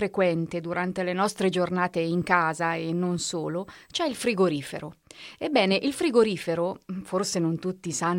frequente durante le nostre giornate in casa e non solo, c'è il frigorifero. Ebbene, il frigorifero, forse non tutti sanno